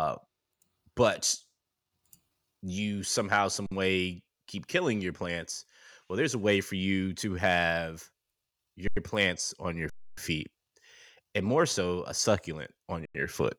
but you somehow some way keep killing your plants, well, there's a way for you to have your plants on your feet, and more so a succulent on your foot.